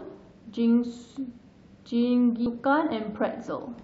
Jinsu Jingisukan and Pretzel